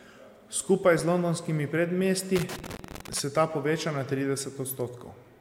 Skupaj z londonskimi predmestji se ta poveča na trideset odstotkov.